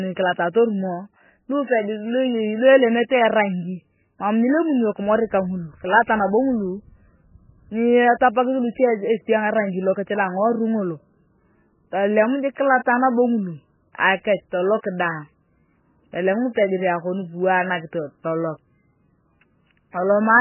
kori lu fade ngate mam nyilemuni iyong kimoriki ka ngulu nyi etapakathi luche iteang erangi lokech loangiworui ngolo tolem jik kilata nabo ngulu akech tolok daang tolem ngipegithea kon kiwaak tolok totoma